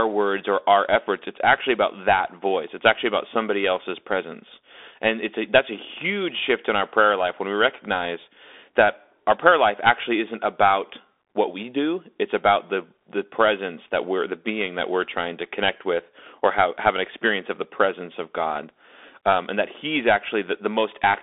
words or our efforts. It's actually about that voice. It's actually about somebody else's presence, and it's a, that's a huge shift in our prayer life when we recognize that our prayer life actually isn't about what we do it's about the the presence that we're the being that we're trying to connect with or have, have an experience of the presence of god um, and that he's actually the, the, most